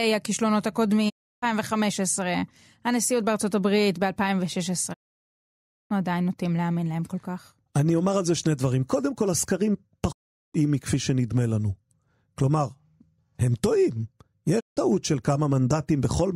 הכישלונות הקודמים, 2015, הנשיאות בארצות הברית ב-2016? עדיין נוטים להאמין להם כל כך? אני אומר על זה שני דברים. קודם כל, הסקרים פחות טועים מכפי שנדמה לנו. כלומר, הם טועים. יש טעות של כמה מנדטים בכל